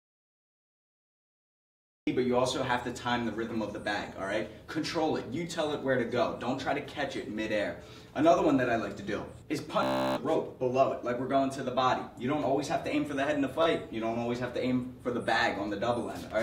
kick but you also have to time the rhythm of the bag, all right? Control it. You tell it where to go. Don't try to catch it midair. Another one that I like to do is punch rope below it, like we're going to the body. You don't always have to aim for the head in the fight. You don't always have to aim for the bag on the double end, all